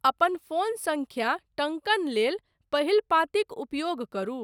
अपन फोन सङ्ख्या टङ्कण लेल पहिल पाँतिक उपयोग करू।